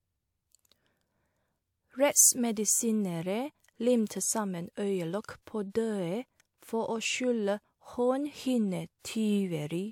Rettsmedisinere limte sammen øyelokk på døde for å skjule hornhinnetyveri.